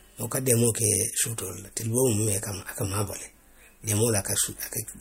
wo ka deemoo ke suutoo le la. tiliboo muumee a ka maaboo le, deemoo, a ka,